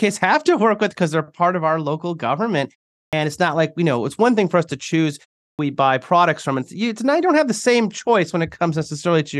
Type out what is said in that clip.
cases have to work with because they're part of our local government and it's not like, you know, it's one thing for us to choose who we buy products from. And it's not, you don't have the same choice when it comes necessarily to